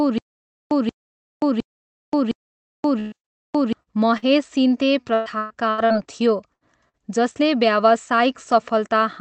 महेसिन्ते प्रथाकारम थियो, जसले व्यावसायिक सफलता